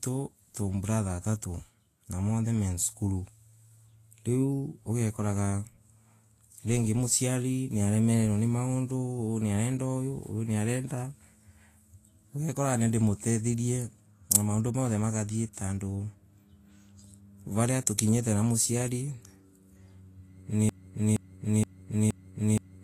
gwito twi mbratha atatu na monthe me sukuru, lay ugekoraga muciari noaremererwa ni maondo, ooh niarenda oyo ooh niarenda ogekora nademotethiria na maondo monthe makathii tondo varia tukinyate na muciari wakwauturutate